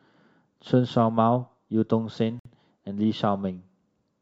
Chen Show Mao Eu Tong Sen and Lee Shao Meng